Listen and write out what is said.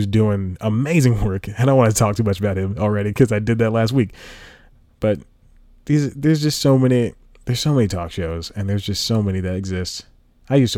doing amazing work. I don't want to talk too much about him already because I did that last week. But these, there's just so many, there's so many talk shows, and there's just so many that exist. I used to